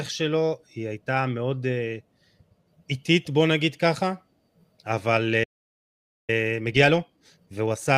שלו היא הייתה מאוד אה, איטית, בוא נגיד ככה, אבל אה, מגיע לו, והוא עשה